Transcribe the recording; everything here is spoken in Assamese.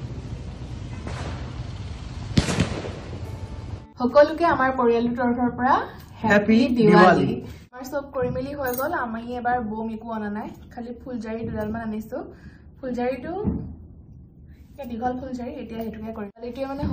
সকলোকে আমাৰ পৰিয়ালটোৰ তৰফৰ পৰা হেপী দিৱালী আমাৰ চব কৰি মেলি হৈ গ'ল আমি এবাৰ বোম একো অনা নাই খালি ফুলজাৰী দুডালমান আনিছো ফুলজাৰীটো দীঘল ফুলজাৰী এতিয়া সেইটোকে কৰিম এইটোৱে মানে